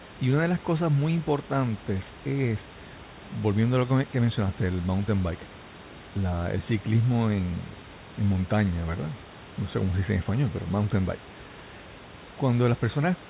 Y una de las cosas muy importantes es, volviendo a lo que mencionaste, el mountain bike, el ciclismo en, en montaña, ¿verdad? No sé cómo se dice en español, pero mountain bike. Cuando las personas